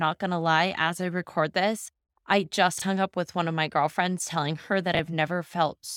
not going to lie, as I record this, I just hung up with one of my girlfriends telling her that I've never felt